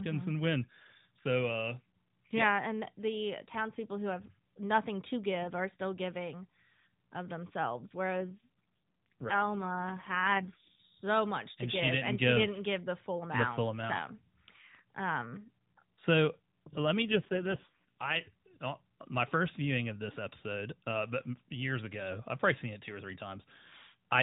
pumpkins mm-hmm. and win. So, uh, yeah, yeah, and the townspeople who have nothing to give are still giving of themselves, whereas right. Elma had so much to and give, and give she didn't give the full amount. The full amount. So, um, so let me just say this: I my first viewing of this episode, uh, but years ago, I've probably seen it two or three times. I